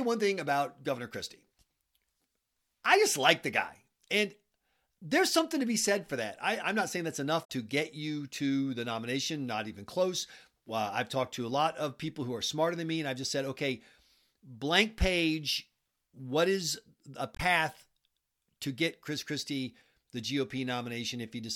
one thing about Governor Christie. I just like the guy. And there's something to be said for that. I, am not saying that's enough to get you to the nomination, not even close. Uh, I've talked to a lot of people who are smarter than me, and I've just said, okay, blank page, what is a path to get Chris Christie the GOP nomination if he